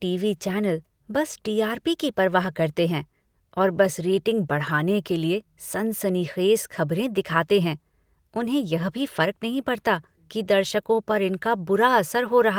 TV channel बस TRP की परवाह करते हैं और बस रेटिंग बढ़ाने के लिए सनसनीखेज़ खबरें दिखाते हैं, उन्हें यह भी फर्क नहीं पड़ता कि दर्शकों पर इनका बुरा असर हो रहा